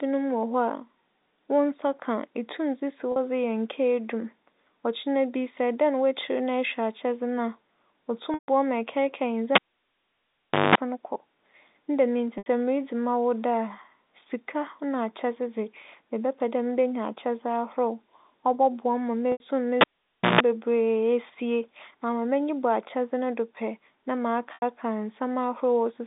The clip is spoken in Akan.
binom wͻ hͻ a, wo nsa ka a itum dze si hͻ yɛ nkae dum. ͻkyena bi sɛ edan w'ekyir na ehwɛ akyɛdze no a, otum boa ma ekaekae ndzɛmba wͻabasin kͻ. Ne dɛm ntsi miridzi m'awoda a, sika na akyɛdze dze, mebɛpɛ dɛ mebenya akyɛdze ahorow ͻbͻboa ma meetum medze beberee esie ama m'enyi bͻ akyɛdze no do pɛ, nna m'akaakaa nsɛm ahorow a